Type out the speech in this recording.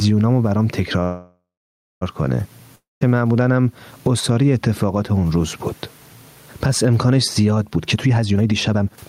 هزیونامو برام تکرار کنه که معمولنم اصاری اتفاقات اون روز بود پس امکانش زیاد بود که توی هزیونای دیشبم